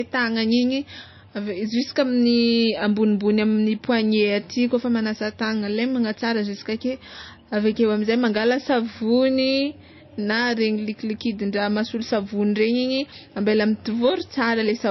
tagnagna igny ave- jiska amin'ny ambonimbony amin'ny poignet aty kôfa magnasa tagnagna lemagna tsara juska ake aveke amizay mangala savony na regny likilikidindraha mahasolo savony regny ambela mitivôry tsara le